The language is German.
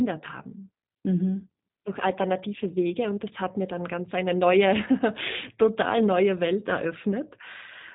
haben. Mhm. Durch alternative Wege und das hat mir dann ganz eine neue, total neue Welt eröffnet.